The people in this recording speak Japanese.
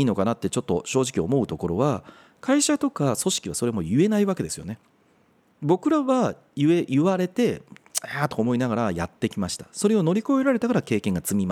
いのかなってちょっと正直思うところは会社とか組織はそれも言えないわけですよね僕らは言え言われてああと思いながらやってきましたそれを乗り越えられたから経験が積みま